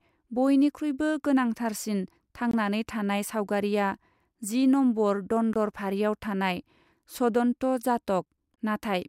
बयनिख्रुइबो गोनांथारसिन थांनानै थानाय सावगारिआ जि नम्बर दन्दर फारिआव थानाय छदन्त जातक, नाथाय